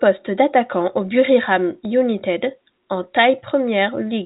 poste d'attaquant au Buriram United en Thai Premier League.